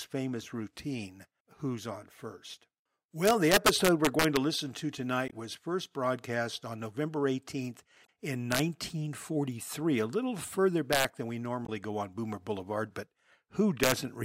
famous routine, Who's on First? Well, the episode we're going to listen to tonight was first broadcast on November 18th in 1943, a little further back than we normally go on Boomer Boulevard, but who doesn't